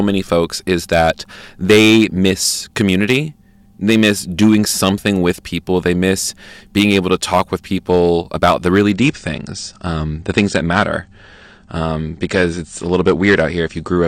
many folks is that they miss community. They miss doing something with people. They miss being able to talk with people about the really deep things, um, the things that matter. Um, because it's a little bit weird out here if you grew